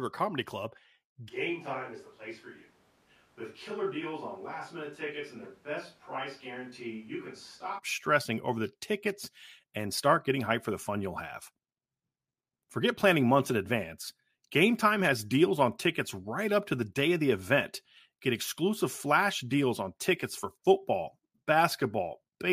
or comedy club, Game Time is the place for you. With killer deals on last minute tickets and their best price guarantee, you can stop stressing over the tickets and start getting hyped for the fun you'll have. Forget planning months in advance. Game Time has deals on tickets right up to the day of the event. Get exclusive flash deals on tickets for football, basketball,